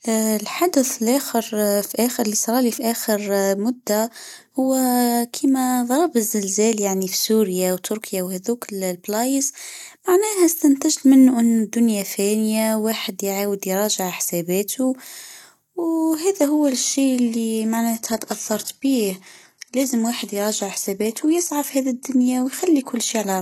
الحدث الأخر في أخر- إللي صارلي في أخر مده. هو كيما ضرب الزلزال يعني في سوريا وتركيا وهذوك البلايس معناها أستنتجت منة أن الدنيا فانية واحد يعاود يراجع حساباته وهذا هو الشيء إللي معناته أتاثرت بيه لازم الواحد يراجع حساباته ويسعي في هذه الدنيا ويخلي كل شي علي